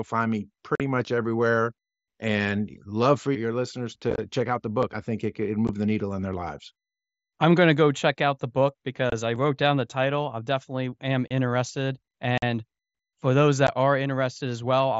find me pretty much everywhere and love for your listeners to check out the book i think it could move the needle in their lives i'm going to go check out the book because i wrote down the title i definitely am interested and for those that are interested as well, I'll